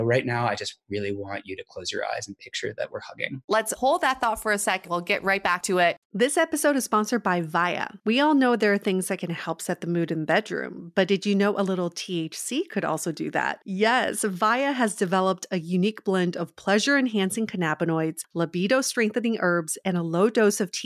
right now I just really want you to close your eyes and picture that we're hugging. Let's hold that thought for a second. We'll get right back to it. This episode is sponsored by Viia. We all know there are things that can help set the mood in the bedroom, but did you know a little THC could also do that? Yes, Viia has developed a unique blend of pleasure enhancing cannabinoids, libido strengthening herbs, and a low dose of